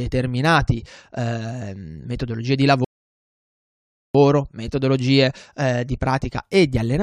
determinate eh, metodologie di lavoro, metodologie eh, di pratica e di